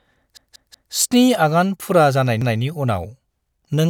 स्नि आगान फुरा जानायनि उनाव, नों